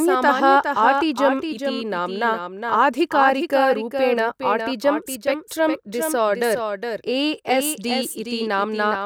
सामान्यतः आटिजम् इति नाम्ना, आधिकारिकरूपेण आटिजं स्पेक्ट्रं डिसार्डर् ए.एस्.डि इति